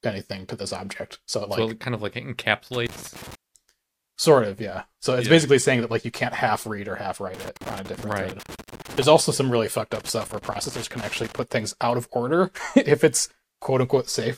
anything to this object so like so it kind of like encapsulates sort of yeah so it's yeah. basically saying that like you can't half read or half write it on a different right. thread there's also some really fucked up stuff where processors can actually put things out of order if it's quote unquote safe